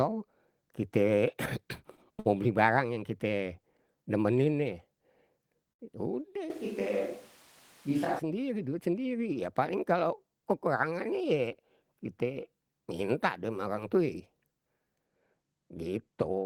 atau kite mau beli barang yang kita demenin nih. Udeh, kite bisa sendiri, duit sendiri. Ya paling kalau kekurangannye ye, kita minta deh ama orang tue gitu.